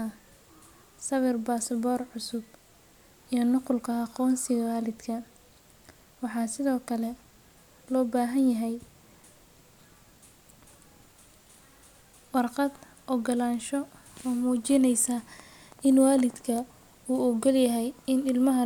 sawir basabor cusub iyo nukulka aqonsiga walidka waxaa sithokale lo bahan yahay warqaad mujineysa ogolashaha walidka u ogol yahay in ilmaha